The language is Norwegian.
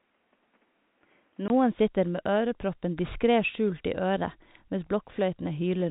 Noen sitter med øreproppen diskret skjult i øret, mens blokkfløytene hyler